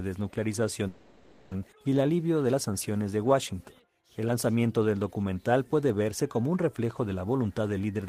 desnuclearización y el alivio de las sanciones de Washington. El lanzamiento del documental puede verse como un reflejo de la voluntad del líder